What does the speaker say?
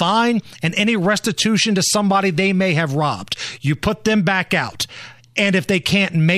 fine and any restitution to somebody they may have robbed. You put them back out. And if they can't make